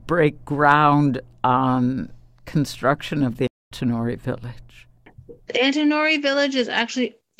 break ground on construction of the Antinori Village? The Antinori Village is actually